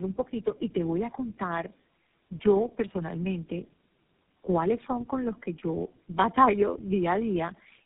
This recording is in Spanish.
un poquito y te voy a contar yo personalmente cuáles son con los que yo batallo día a día